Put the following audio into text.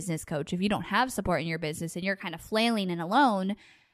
business coach, if you don't have support in your business and you're kind of flailing and alone,